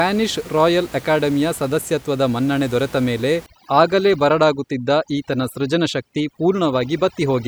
Spanish royal ಅಕಾಡೆಮಿಯ ಸದಸ್ಯತ್ವದ ಮನ್ನಣೆ ದೊರೆತ ಮೇಲೆ ಆಗಲೇ ಬರಡಾಗುತ್ತಿದ್ದ ಈತನ ಸೃಜನ ಶಕ್ತಿ ಪೂರ್ಣವಾಗಿ ಬತ್ತಿಹೋಗಿತ್ತು.